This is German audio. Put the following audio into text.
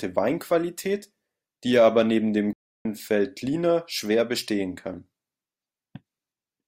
Weinqualität, die aber neben dem Veltliner schwer bestehen kann.